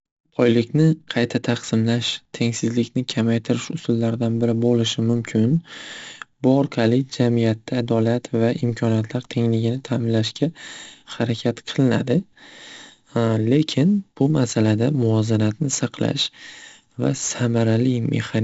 Boylikni qayta taqsimlash tengsizlikni kamaytirish usullaridan biri bo'lishi mumkin. Bu orqali jamiyatda adolat va imkoniyatlar tengligini ta'minlashga harakat qilinadi. Lekin bu masalada muvozanatni saqlash va samarali